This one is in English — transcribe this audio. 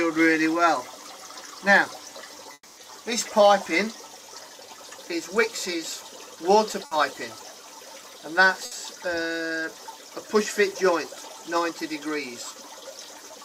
really well. Now, this piping is Wix's water piping and that's uh, a push fit joint 90 degrees